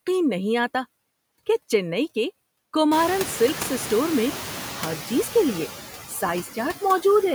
یقین نہیں آتا کہ چنئی کے کمارن سلکس اسٹور میں ہر چیز کے لیے سائز چارٹ موجود